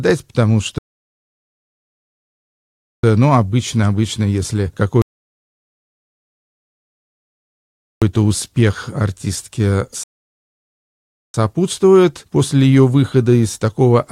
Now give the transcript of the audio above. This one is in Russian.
ожидать? Потому что, ну, обычно, обычно, если какой-то успех артистке сопутствует после ее выхода из такого